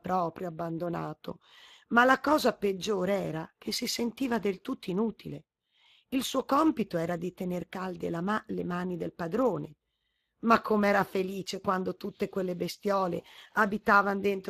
proprio abbandonato, ma la cosa peggiore era che si sentiva del tutto inutile. Il suo compito era di tener calde la ma- le mani del padrone. Ma com'era felice quando tutte quelle bestiole abitavan dentro